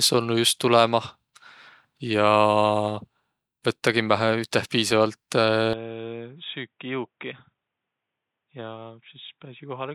es olnuq just tulõmah. Ja võttaq kimmähe üteh piisavalt süüki, juuki. Ja sis piäsiq kohale